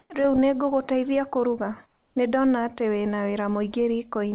Rĩu nĩngũgũteithia kũrũga? Nĩndona atĩ wĩna wĩra mũingĩ riko-inĩ.